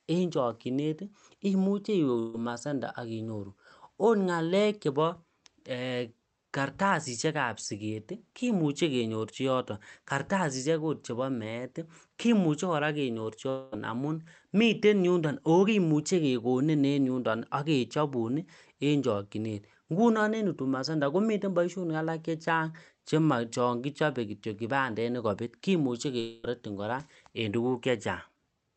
en chokjinet imuchel iwe hutuma center aK inyiru ot galek chebo ee kartasisiek kab siget kimuche kenyorji yoton kartasisiek chebo meet kimuche kenyorji yoton amun miten yundoin ako kimuche kekonin aK kechobum en chokjinet amun en hutuma center komiten boisionik che chechang chema kibandet nekobetkityok Ako kimuche ketoretin en tuguk chechang